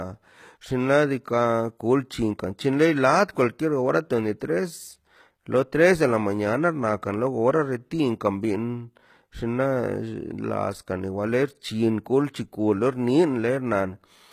xinladika kulchi ranche ant kwalkier hora les las tres de la mañana nakan lo gora rati inkan bin laskane walexchi chigol ni chen wal gor mix